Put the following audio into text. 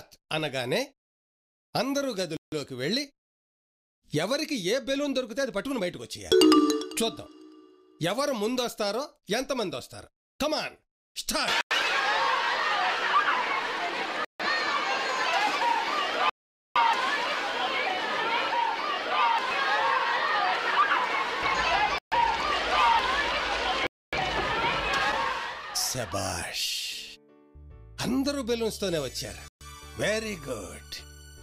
అనగానే అందరూ గదిలోకి వెళ్ళి ఎవరికి ఏ బెలూన్ దొరికితే అది పట్టుకుని బయటకు వచ్చేయాలి చూద్దాం ఎవరు ముందొస్తారో ఎంతమంది వస్తారు కమాన్ స్టార్ట్ శబాష్ అందరూ బెలూన్స్తోనే వచ్చారు వెరీ గుడ్